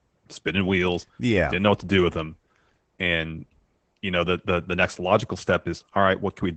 spinning wheels. Yeah. Didn't know what to do with them. And you know the, the the next logical step is all right what can we